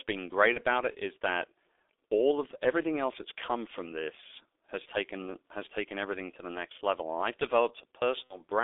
been great about it is that all of everything else that's come from this has taken has taken everything to the next level. And I've developed a personal brand